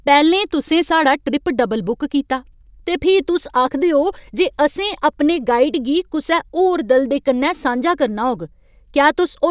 पैह्लें, तुसें साढ़ा ट्रिप डबल बुक कीता ते फ्ही तुस आखदे ओ जे असें अपने गाइड गी कुसै होर दल दे कन्नै सांझा करना होग। क्या तुस